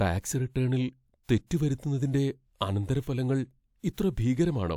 Tax റിട്ടേണിൽ തെറ്റ് വരുത്തുന്നതിന്റെ അനന്തരഫലങ്ങൾ ഇത്ര ഭീകരമാണോ?